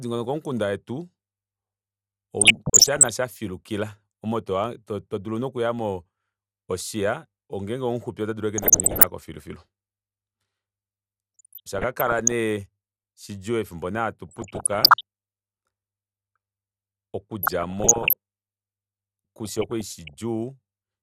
shadingonoka omukunda wetu oshana shafilukila omo todulu nokuyamo oshiya ngenge omuxupi oto dulu ashike noku ninginako filu filu oshakakala nee shidjuu efimbo eli hatuputuka okudjamo kufye okwali shidjuu